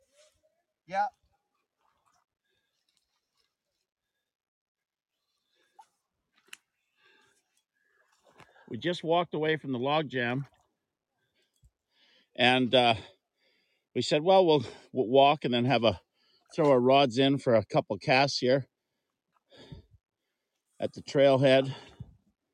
Yeah. We just walked away from the log jam and uh, we said, well, well, we'll walk and then have a, throw our rods in for a couple casts here at the trailhead.